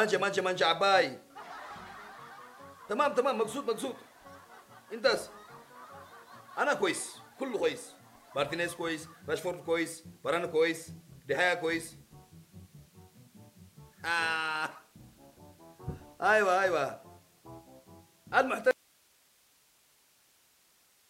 مانجا مانجا مانجا عباي تمام تمام مقصود مقصود أنت أنا كويس كله كويس مارتينيز كويس راشفورد كويس برانا كويس دي كويس آه. ايوه ايوه المحترم لحضوركم